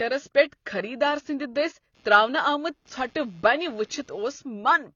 کاونٹرس پیٹھخریدار سٕنٛد دٔسۍ ترٛاونہٕ آمٕژ ژھۄٹہٕ بنہٕ وٕچھتھ اوس من